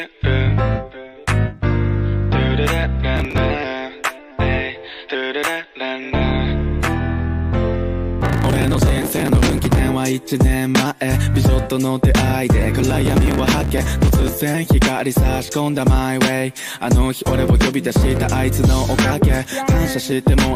Do do da do do do. 俺の人生の分岐点は1年前美女との出会いで暗闇は発見突然光差し込んだマイウェイあの日俺を呼び出したあいつのおかげ感謝しても